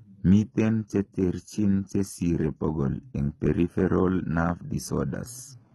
miten cheterchin chesire bokol en peripheral nerve disorders